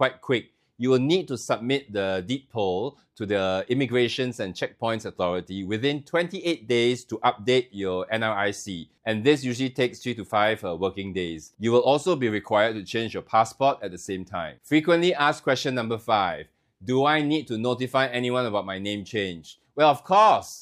quite quick you will need to submit the deed poll to the Immigrations and Checkpoints Authority within 28 days to update your NRIC, and this usually takes 3 to 5 uh, working days. You will also be required to change your passport at the same time. Frequently asked question number 5 Do I need to notify anyone about my name change? Well, of course,